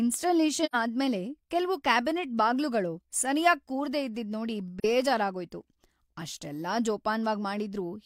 installation ಆದ್ಮೇಲೆ ಕೆಲ್ವು cabinet ಬಾಗ್ಲುಗಳು ಸರ್ಯಾಗ್ ಕೂರ್ದೇ ಇದ್ದಿದ್ನೋಡಿ ಬೇಜಾರಾಗೋಯ್ತು, ಅಷೆಲ್ಲ ಜೋಪಾನ್ವಾಗ್‌ ಮಾಡಿದ್ರೂ